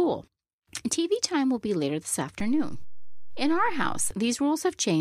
school. TV time will be later this afternoon. In our house, these rules have changed